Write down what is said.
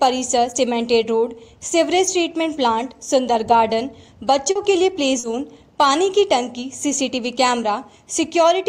परिसर cemented road sewerage treatment plant सुंदर garden बच्चों के लिए प्ले जोन पानी की टंकी सीसीटीवी कैमरा सिक्योरिटी